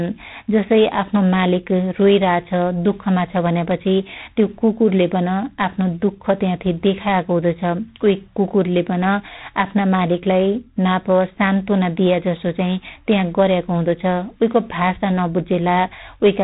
। जसै आफ्नो मालीक रुईरा छ दुखमा छ भन्यापछि त्यो कुकुरले पन आफ्नो दुख त्याथी देखायाको हुदो छ । काई कुकुरले पन आफ्ना मालिकलाई नाप सान्तुना दियाजसो चाहि त्या गर्याको हुदो छ । उईको भाषा नबुज्यला उइका